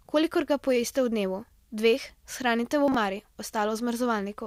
Kolikor ga pojeste v dnevu, dveh, shranite v omari, ostalo v zamrzovalniku.